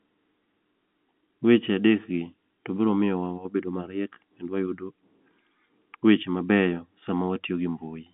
weche adekgi, to biro miyowa wabedo mariek kendo wayudo weche mabeyo sama watiyo gi mbui.